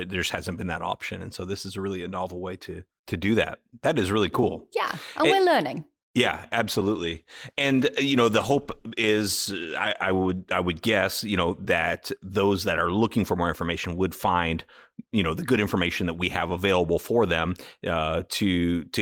there just hasn't been that option, and so this is really a novel way to to do that. That is really cool. Yeah, and it, we're learning. Yeah, absolutely. And uh, you know, the hope is uh, I, I, would I would guess, you know, that those that are looking for more information would find, you know, the good information that we have available for them uh, to to